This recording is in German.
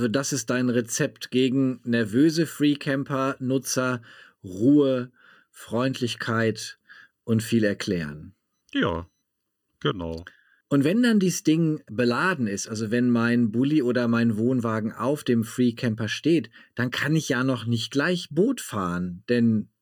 das ist dein Rezept gegen nervöse Freecamper-Nutzer, Ruhe, Freundlichkeit und viel erklären. Ja, genau. Und wenn dann dieses Ding beladen ist, also wenn mein Bulli oder mein Wohnwagen auf dem Free Camper steht, dann kann ich ja noch nicht gleich Boot fahren, denn